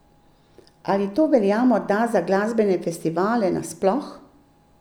Ali to velja morda za glasbene festivale nasploh?